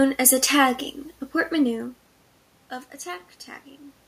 as "attagging", a portmanteau of "attack tagging".